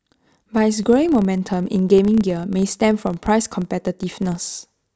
but its growing momentum in gaming gear may stem from price competitiveness